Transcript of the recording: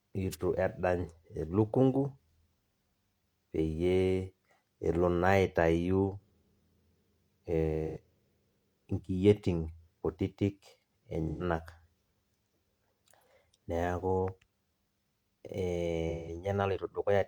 litu endany elukungu peyie elo na aitau nkiyeitin kutitik enyenak, neaku ninye naloito dukuya